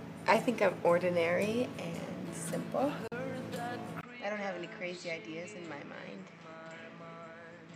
I think I'm ordinary and simple. I don't have any crazy ideas in my mind.